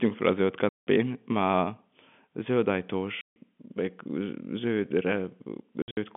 fel a zöld kanapén, ma zöld ajtós, zöldre, zöld